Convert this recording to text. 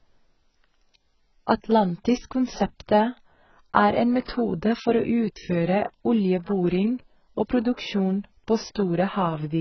Atlantis-konseptet er en metode for å utføre oljeboring og produksjon på store havdyp.